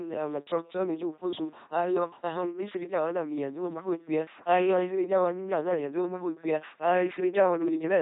ma. stor ostornejie. okposom ayor. ahim oh mi cri-eje awana. yazime oh ma fuu-chwi ya. ayor him cri-ejie awa. niggo ama. yazee mem oh ma fuu chwi ya. ahim cri-ejie awa. no-ojo-jo ana. ya